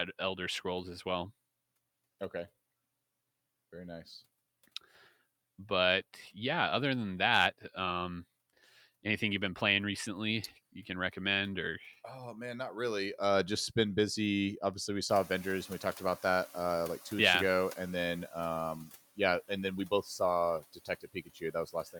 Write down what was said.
Elder Scrolls as well. Okay. Very nice. But yeah, other than that, um, anything you've been playing recently you can recommend or oh man not really uh, just been busy obviously we saw avengers and we talked about that uh, like two weeks yeah. ago and then um, yeah and then we both saw detective pikachu that was the last thing i